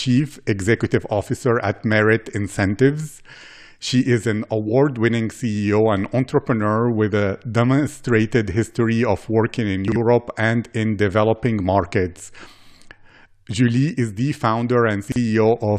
Chief Executive Officer at Merit Incentives. She is an award winning CEO and entrepreneur with a demonstrated history of working in Europe and in developing markets. Julie is the founder and CEO of